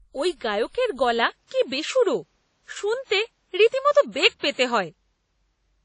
ওই গায়কের গলা কি বেসুরো! শুনতে রীতিমতো বেগ পেতে হয়।